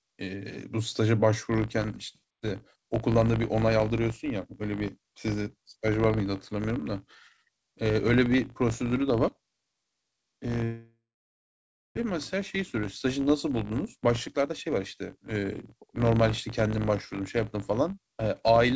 E, bu staja başvururken işte okuldan da bir onay aldırıyorsun ya. Öyle bir sizde staj var mıydı hatırlamıyorum da. E, öyle bir prosedürü de var. E, mesela şeyi soruyor. Stajı nasıl buldunuz? Başlıklarda şey var işte. E, normal işte kendim başvurdum şey yaptım falan. E, aile